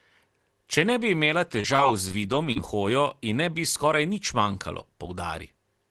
Če ne bi imela težav z vidom in hojo, ji ne bi skoraj nič manjkalo, poudari.